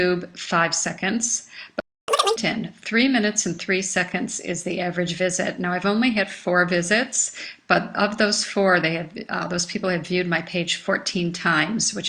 five seconds. But look at LinkedIn. Three minutes and three seconds is the average visit. Now, I've only had four visits, but of those four, they have uh, those people have viewed my page 14 times, which